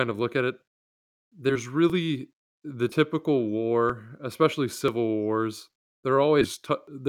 of look at it, there's really the typical war, especially civil wars. They're always t-